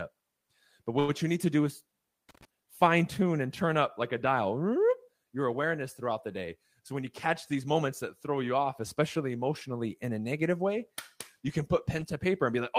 up. But what you need to do is fine tune and turn up like a dial your awareness throughout the day. So when you catch these moments that throw you off, especially emotionally in a negative way, you can put pen to paper and be like,